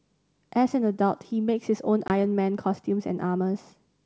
as an adult he makes his own Iron Man costumes and armours